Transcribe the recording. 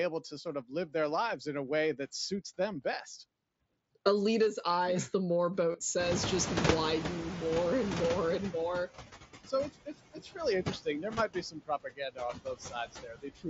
able to sort of live their lives in a way that suits them best. Alita's eyes, the more boat says, just widen more and more and more. So it's it's it's really interesting. There might be some propaganda on both sides there. The truth